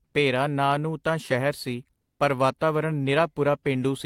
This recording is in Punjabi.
ਭੇਰਾ ਨਾਂ ਨੂੰ ਤਾਂ ਸ਼ਹਿਰ ਸੀ, ਪਰ ਵਾਤਾਵਰਣ ਨਿਰਾਪੁਰਾ ਪੇਂਡੂ